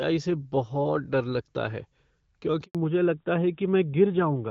से बहुत डर लगता है क्योंकि मुझे लगता है कि मैं गिर जाऊँगा।